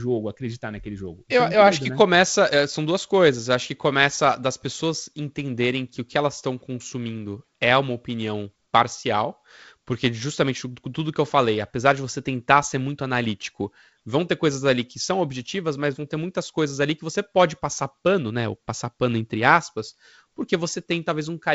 jogo, acreditar naquele jogo. eu, é eu acho que né? começa. Eh, são duas coisas. Eu acho que começa das pessoas entenderem que o que elas estão consumindo é uma opinião parcial, porque justamente tudo que eu falei, apesar de você tentar ser muito analítico, vão ter coisas ali que são objetivas, mas vão ter muitas coisas ali que você pode passar pano, né? Ou passar pano entre aspas, porque você tem talvez um carinho